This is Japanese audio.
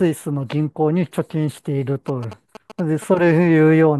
イスの銀行に貯金していると。で、それいうよう